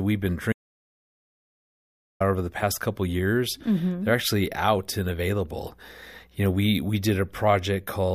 we've been dreaming about over the past couple years. Mm-hmm. They're actually out and available you know, we we did a project called